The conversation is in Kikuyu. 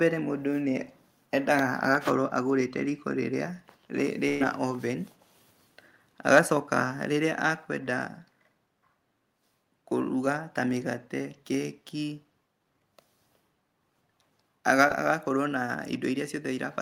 mũndũ nĩendaga akorwo agũrĩte riko rĩrĩa rĩ rĩna oven agacoka rĩrĩa akwenda kũruga ta mĩgate, keki, agakorwo na indo iria ciothe